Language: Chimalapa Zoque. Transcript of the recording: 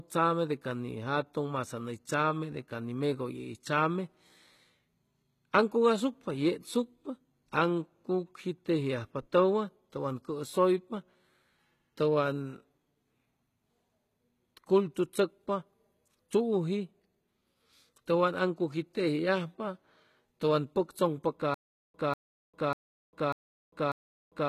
tzame de ca ni jtʉŋ masaŋ hʉy tzame de ca ni megʉye hʉy tzame aŋcugasucpa, yechsucpa aŋciugji tejiajpa tʉwan tʉwan cʉsʉypa, tʉwan cultu chʉcpa tzuji tʉwan aŋcugji tejiajpa tʉwan pʉctzʉmpa